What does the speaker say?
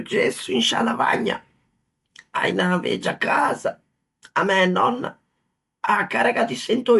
gesso in sciâ lavagna, à unna vegia casa, à mæ nònna, a-a carrega di çentoun,